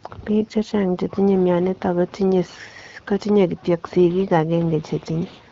Piik chechang chetinye mionitook kotinyee kityoo sigiik agenge chetinye.